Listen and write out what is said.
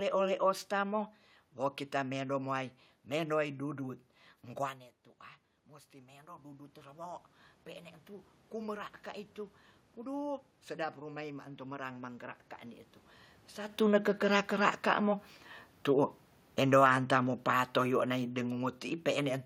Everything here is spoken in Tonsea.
ole ostamo wo kita nedom wai medoi dudut kuwane tu'a musti mendo dudu terewo musti medo dudu terewo pe'ne tu kumera ka itu wudu sedap rumei ma'entum merangmang kera ta ndi tu satu neke kera-kera kamo tu'o endo antang mo patoyo naidenguti pe'ne